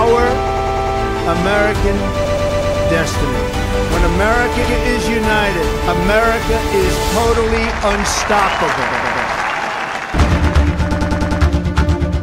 our American destiny. When America is united, America is totally unstoppable.